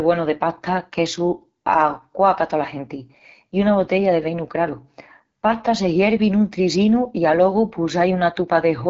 güenu de pasta qu’essu aquaca a tola genti. I una botella de vinu, craru. Pasta se hiervi en un trisinu i alogu pos ai una tupa de